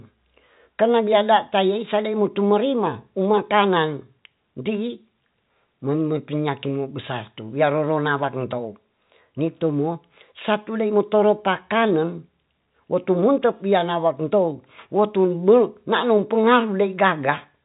kanabiada tayesadaemu tumurima umatanan di mengmengpenya besar tu rorona wanto nitumu satu deamoropa kanen wotunta pianwanto wotubel nano pengaru daigaga